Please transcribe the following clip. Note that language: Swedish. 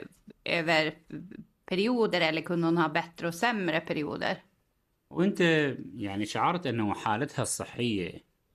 över perioder eller kunde hon ha bättre och sämre perioder؟ وانت يعني شعرت انه حالتها الصحيه